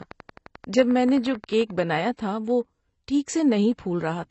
جب میں نے جو کیک بنایا تھا وہ ٹھیک سے نہیں پھول رہا